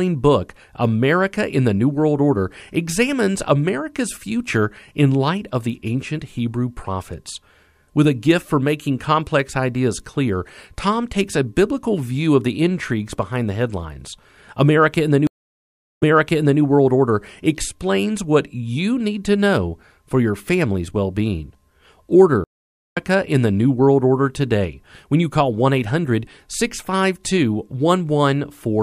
book, America in the New World Order, examines America's future in light of the ancient Hebrew prophets. With a gift for making complex ideas clear, Tom takes a biblical view of the intrigues behind the headlines. America in the New World Order explains what you need to know for your family's well being. Order America in the New World Order today when you call 1 800 652 1144.